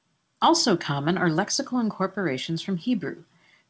Also common are lexical incorporations from Hebrew,